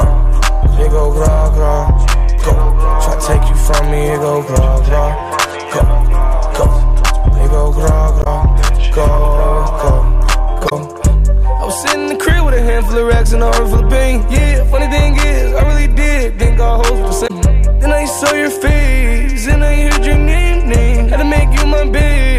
go. on me, it go Go, go. It go grog, Go, go, go. I was sitting in the crib with a handful of racks and a heart full of pain. Yeah, funny thing is, I really did think all hoes were the same. Then I saw your face, and I heard your name, name. Had to make you my big.